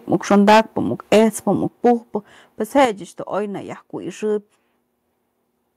muk xondakpë, muk et'spë muk pup'pë, pues je'e ëch dun oy në yajkuyxëp.